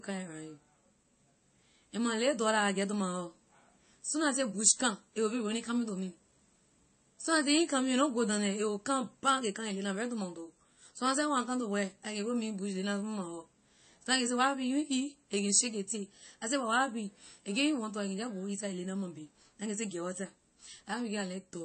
come around you ley my lay dog la I get to my house soona I say bush come a will be running coming to me soon I say you na coming don’t go down the a will come back a come and a lay down right to my door sometime she when I come to work I can go meet bush laying down in front my house sometime I can say what happen you eat a can shake a tail I say but when happen a can even want talk a can jeh inside a lay down on my bay then I can say get outside la what make it I like dog